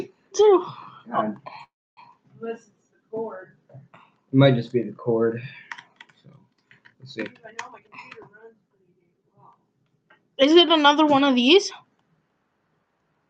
two. Unless it's the cord. It might just be the cord. Let's see. Is it another one of these?